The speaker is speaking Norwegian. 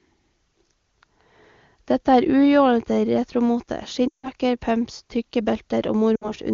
Dette er ujålete retromote, skinnjakker, pumps, tykke belter og mormors